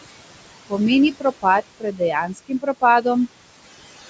Pomeni propad pred dejanskim propadom.